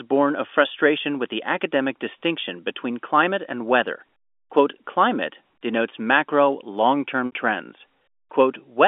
born of frustration with the academic distinction between climate and weather. Quote, climate denotes macro, long term trends. Quote,